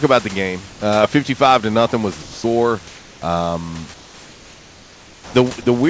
about the game. Uh, Fifty-five to nothing was the score. Um, the the